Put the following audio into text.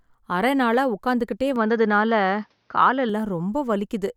அரை நாளா உட்கார்ந்துகிட்டே வந்ததுனால காலெல்லாம் ரொம்ப வலிக்குது